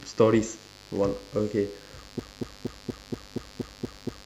stories one okay